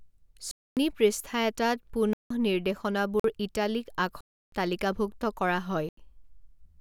শ্ৰেণী পৃষ্ঠা এটাত, পুনঃনিৰ্দেশনাবোৰ ইটালিক আখৰত তালিকাভুক্ত কৰা হয়।